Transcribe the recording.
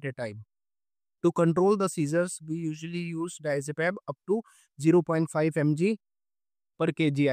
a time. To control the seizures, we usually use diazepam up to 0.5 mg per kg